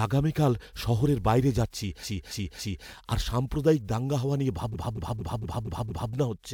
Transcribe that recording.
আগামীকাল শহরের বাইরে যাচ্ছি, আর সাম্প্রদায়িক দাঙ্গা হওয়া নিয়ে ভাবনা হচ্ছে।